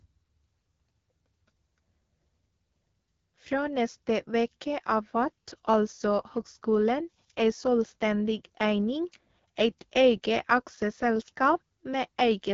Frå neste veke av vert altså høgskulen ei sjølvstendig eining, eit eige aksjeselskap med eige